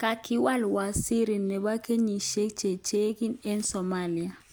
Kakilar Waziri. nepo. kenyishek cheng'ering eng Somalia